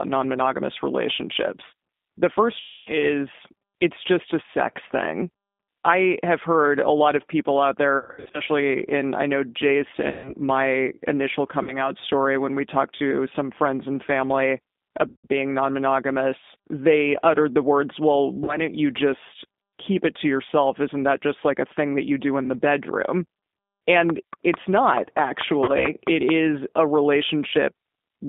non monogamous relationships. The first is it's just a sex thing. I have heard a lot of people out there, especially in, I know Jace and my initial coming out story when we talked to some friends and family about being non monogamous, they uttered the words, well, why don't you just keep it to yourself? Isn't that just like a thing that you do in the bedroom? And it's not actually, it is a relationship